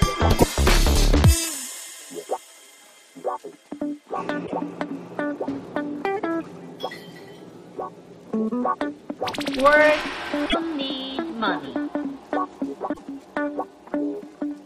Work don't need money.